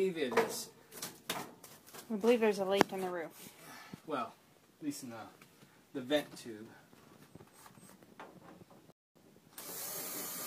believe it is. We believe there's a leak in the roof. Well, at least in the, the vent tube.